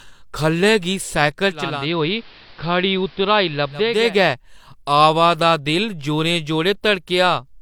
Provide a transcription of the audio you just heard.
ख'ल्लै गी सैह्कल चलांदे होई खड़ी उतराई लभदे गै अवा दा दिल जोरें-जोरें धड़केआ।